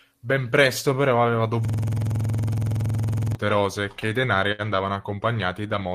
Ben presto però aveva dovuto tutte rose e che i denari andavano accompagnati da